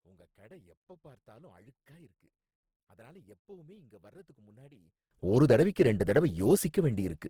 உங்க கடை எப்பப்பார்த்தாலும் அழுக்கா இருக்கு, அதனால எப்பவுமே இங்க வர்றதுக்கு முன்னாடி ஒரு தடவைக்கு ரெண்டு தடவ யோசிக்க வேண்டியிருக்கு